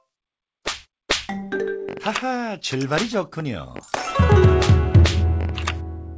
하하, 출발이 좋군요.